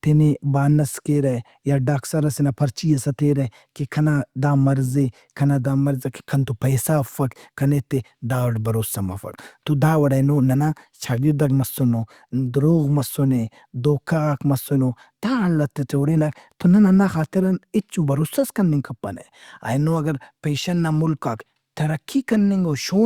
تینے، بہانس کیرہ یا ڈاکسر ئسے نا پرچی ئس ہتیرہ۔ کہ کنا دا مرض اے۔ کنا دا مرض ئکہ کن تو پیسہ افک۔ کنے ایتے، داوڑ بھروسہ مفک۔ تو داوڑ اینو ننا چاگِڑداک مسنو۔ دروغ مسنے، دھوکہ غاک مسنو۔ دا حالتات ئے ہُرنہ تو نن ہنْا خاطران ہچو بھروسس کننگ کپنہ۔ اینو اگر پیشن نا ملکاک ترقی کننگو، شون